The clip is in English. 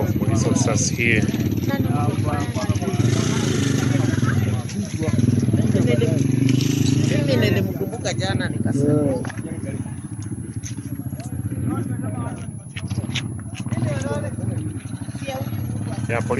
of police officers here. Yeah. Yeah, police